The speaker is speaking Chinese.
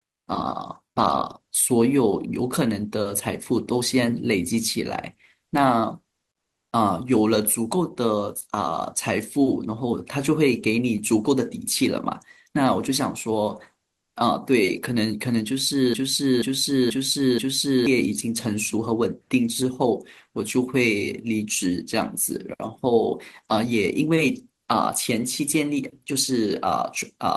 呃把所有有可能的财富都先累积起来。那啊、呃有了足够的啊、呃财富，然后他就会给你足够的底气了嘛。那我就想说，啊、对，可能可能就是业已经成熟和稳定之后，我就会离职这样子。然后啊，也因为啊、呃前期建立就是啊存